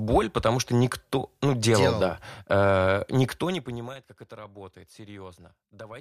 боль, потому что никто, ну, делал, делал. да, э, никто не понимает, как это работает, серьезно. Давайте